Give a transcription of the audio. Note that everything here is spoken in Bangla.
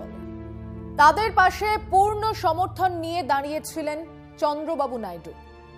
দলের তাদের পাশে পূর্ণ সমর্থন নিয়ে দাঁড়িয়েছিলেন চন্দ্রবাবু নাইডু